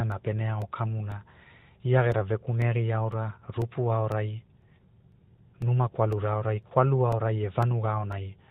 pene ao kamuna, ia gera vekune agi aora,. rupu aurai, numa kwalura aorai kwala aorai e vanuga aonai,